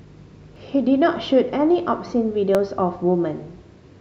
he did not shoot any obscene videos of woman